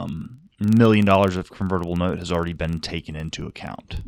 um million dollars of convertible note has already been taken into account.